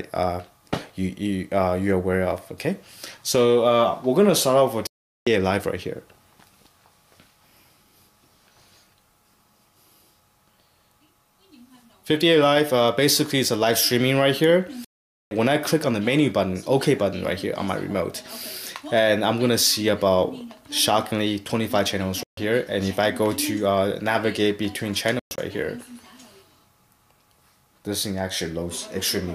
uh, you, you, uh, you're aware of. Okay, so uh, we're going to start off with 58 Live right here. Fifty-eight Live uh, basically is a live streaming right here, when I click on the menu button, OK button right here on my remote, and I'm gonna see about shockingly 25 channels here and if I go to uh, navigate between channels right here this thing actually loads extremely